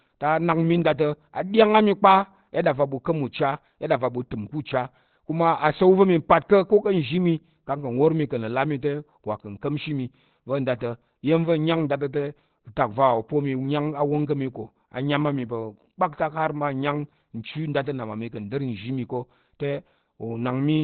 Te á nak mi nda ta̱ a ɗyang á mi kpa ayada ɓu ka̱m ucha, yada va ɓu təm ka̱ ucha kuma asa̱l- wu va̱ mi pat ko ká̱ nzhi mi kang ka̱ nwor mi ka̱ nləlà mi te, uwa ka̱ nka̱mshi va̱ nda ta̱, iya̱m ǹyang nda ta̱ atak opo mi a wong ká̱ mi ko ayam á mi kpaktak har ɓa nyang nchu har nda ta̱ nna mma mi nɗər nzhi i ko te unang mi